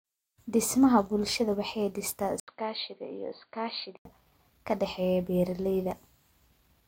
Dhismaha Bulshada Waxay dhistaa iskaashiga iyo iskaashiga ka dhexeeya beeralayda.